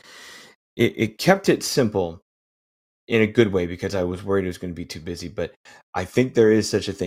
it, it kept it simple in a good way because I was worried it was going to be too busy. But I think there is such a